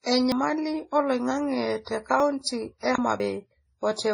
enyamali oloing'ang'e te kaonti e Homa Bay o te